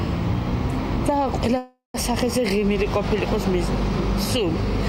და ყველა სახეზე ღიმილი ყოფილიყოს მის სულ